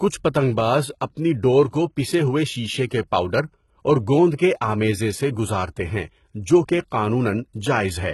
کچھ پتنگ باز اپنی ڈور کو پسے ہوئے شیشے کے پاؤڈر اور گوند کے آمیزے سے گزارتے ہیں، جو کہ قانوناًجائز ہے۔